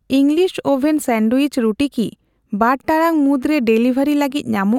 English oven sandwich ᱨᱩᱴᱤ ᱠᱤ ᱵᱟᱨ ᱴᱟᱲᱟᱝ ᱢᱩᱫᱨᱮ ᱰᱮᱞᱤᱵᱷᱟᱨᱤ ᱞᱟᱹᱜᱤᱫ ᱧᱟᱢᱚᱜᱼᱟ